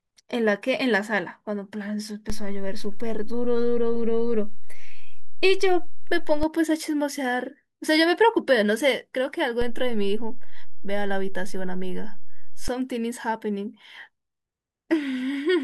en la que, en la sala, cuando plan, eso empezó a llover súper duro, duro, duro, duro. Y yo me pongo pues a chismosear. O sea, yo me preocupé, no sé, creo que algo dentro de mí dijo, ve a la habitación, amiga. Something is happening.